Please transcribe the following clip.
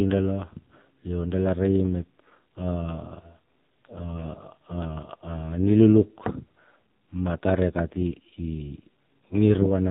dala, io dala rei mep aniluluk ma tare kati i ngir